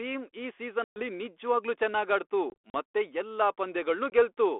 Team ಈ ಸೀಸನಲ್ಲಿ ನಿಜ್ವಾಗ್ಲೂ ಚೆನ್ನಾಗ್ ಆಡ್ತು ಮತ್ತೆ ಎಲ್ಲಾ ಪಂದ್ಯಗಳ್ನೂ ಗೆಲ್ತು.